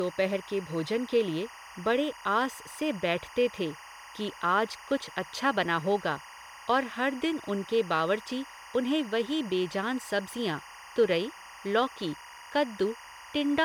दोपहर के भोजन के लिए बड़े आस से बैठते थे कि आज कुछ अच्छा बना होगा और हर दिन उनके बावर्ची उन्हें वही बेजान सब्जियाँ तुरई, लौकी, कददू, टिंडा